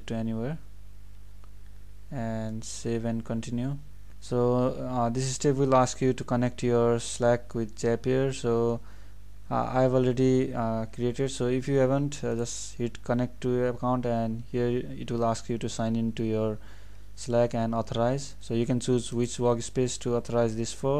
to anywhere and save and continue so uh, this step will ask you to connect your slack with Zapier so uh, I've already uh, created so if you haven't uh, just hit connect to your account and here it will ask you to sign in to your slack and authorize so you can choose which workspace to authorize this for